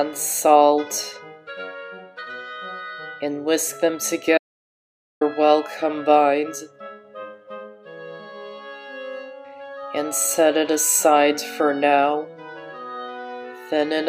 and salt, and whisk them together they're well combined. and set it aside for now. Then, in